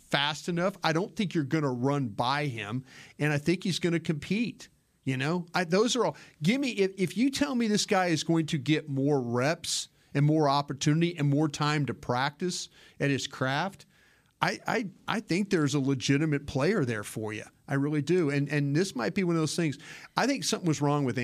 fast enough. I don't think you're going to run by him. And I think he's going to compete. You know, I, those are all. Give me, if, if you tell me this guy is going to get more reps and more opportunity and more time to practice at his craft, I, I, I think there's a legitimate player there for you. I really do. And and this might be one of those things. I think something was wrong with